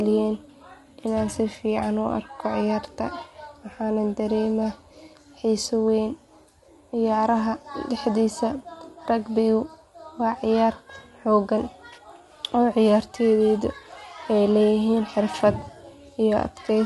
inaan si fiican u arko ciyaarta waxaanan dareemaa xiiso weyn ciyaaraha dhexdiisa rugby-gu waa ciyaar xoogan oo ciyaartoydu ay leeyihiin xirfad iyo adkaysi